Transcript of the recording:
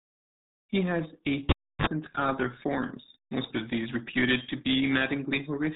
He has "a thousand" other forms, most of these reputed to be maddeningly